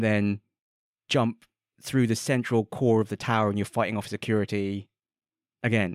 then jump through the central core of the tower, and you're fighting off security. Again,